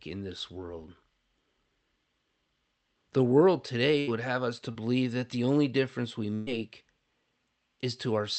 in this world? The world today would have us to believe that the only difference we make is to